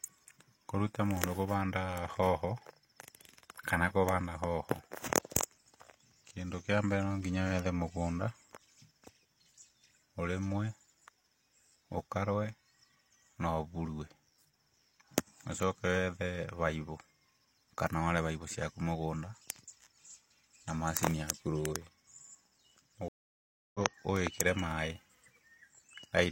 Kũruta mũndũ kũbanda hoho kana kũbanda hoho kĩndũ kĩa mbere no nginya wethe mũgũnda, ũrĩmwe, ũkarwe na ũburue. Ũcoke wethe baibu kana ware baibu ciaku mũgũnda na macini yaku rũĩ, mũgũnda ũwĩkĩre maaĩ raini